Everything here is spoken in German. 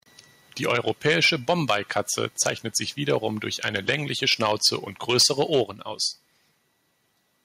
Die europäische Bombay-Katze zeichnet sich wiederum durch eine längliche Schnauze und größere Ohren aus.